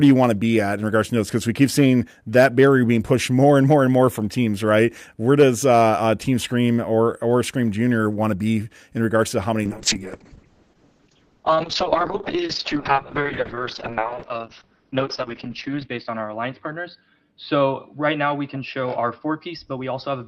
do you want to be at in regards to notes? Because we keep seeing that barrier being pushed more and more and more from teams, right? Where does uh, uh, Team Scream or, or Scream Junior want to be in regards to how many notes you get? Um, so our hope is to have a very diverse amount of notes that we can choose based on our alliance partners. So right now we can show our four piece, but we also have a